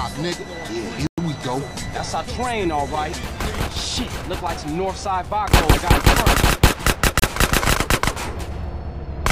nigga. Yeah, here we go. That's our train, all right. Shit, look like some Northside Boggo got his first.